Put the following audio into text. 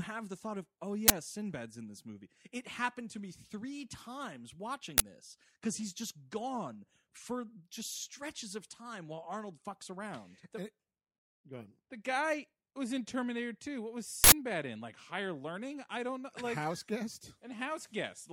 have the thought of, oh yeah, Sinbad's in this movie. It happened to me three times watching this because he's just gone for just stretches of time while Arnold fucks around. The, it, go ahead. The guy was in Terminator 2. What was Sinbad in? Like higher learning? I don't know. Like house guest and house guest.